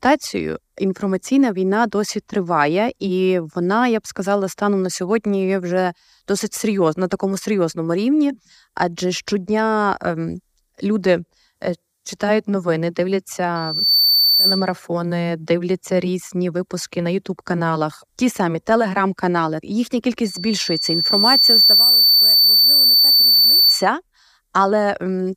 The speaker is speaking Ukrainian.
адаптацією, інформаційна війна досі триває, і вона, я б сказала, станом на сьогодні вже досить серйозно, на такому серйозному рівні. Адже щодня ем, люди е, читають новини, дивляться телемарафони, дивляться різні випуски на ютуб-каналах, ті самі телеграм-канали. Їхня кількість збільшується. Інформація, здавалось би, можливо, не так різниця, але.